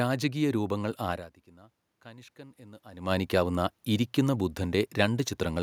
രാജകീയ രൂപങ്ങൾ ആരാധിക്കുന്ന, കനിഷ്കൻ എന്ന് അനുമാനിക്കാവുന്ന ഇരിക്കുന്ന ബുദ്ധന്റെ രണ്ട് ചിത്രങ്ങൾ